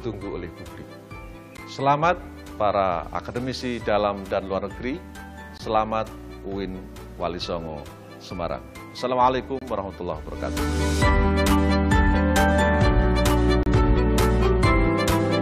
ditunggu oleh publik. Selamat para akademisi dalam dan luar negeri, selamat UIN Walisongo Semarang. Assalamualaikum warahmatullahi wabarakatuh.